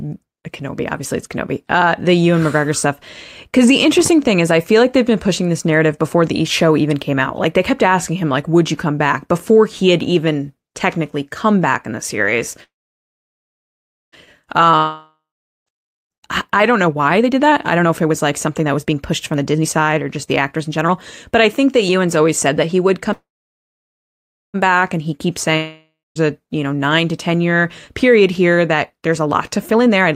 Kenobi. Obviously, it's Kenobi. Uh, the Ewan McGregor stuff. Because the interesting thing is, I feel like they've been pushing this narrative before the show even came out. Like they kept asking him, like, "Would you come back?" Before he had even technically come back in the series. Um, I don't know why they did that. I don't know if it was like something that was being pushed from the Disney side or just the actors in general. But I think that Ewan's always said that he would come back and he keeps saying, a, you know, nine to 10 year period here that there's a lot to fill in there. I'd